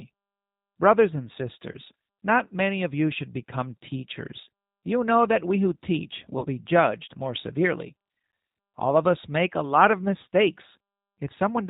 Brothers and sisters, not many of you should become teachers. You know that we who teach will be judged more severely. All of us make a lot of mistakes. If someone